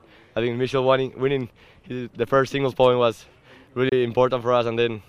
I think Mitchell winning, winning his, the first singles point was really important for us, and then, you